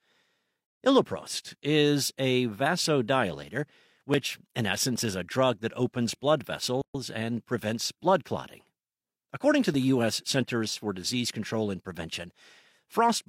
Iloprost is a vasodilator, which in essence is a drug that opens blood vessels and prevents blood clotting. According to the U.S. Centers for Disease Control and Prevention, frostbite